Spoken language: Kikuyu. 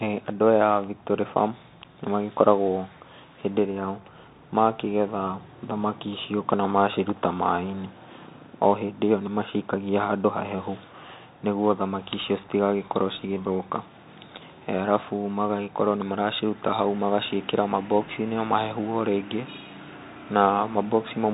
Andũ aya a Victory Farm nĩ magĩkoragwo hĩndĩ ĩrĩa makĩgetha thamaki icio kana maciruta maaĩ-inĩ, o hĩndĩ ĩyo nĩmacikagia handũ hahehu, nĩguo thamaki icio citigagĩkorwo cigĩthũka, arabu magagĩkorwo nĩ maraciruta hau magaciĩkĩra ma box inĩ mahehu o rĩngĩ, na ma box mau